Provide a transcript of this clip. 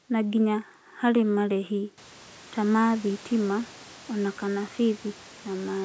na nginya harĩ marĩhi ta ma thitima ona kana bithi na maĩ,